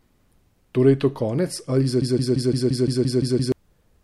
Torej, je to konec ali